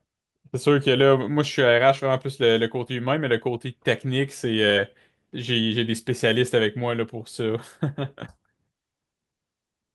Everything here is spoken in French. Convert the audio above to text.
c'est sûr que là, moi, je suis RH, vraiment plus le, le côté humain, mais le côté technique, c'est euh, j'ai j'ai des spécialistes avec moi là, pour ça.